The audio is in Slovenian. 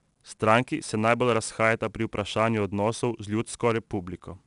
Stranki se najbolj razhajata pri vprašanju odnosov z ljudsko republiko.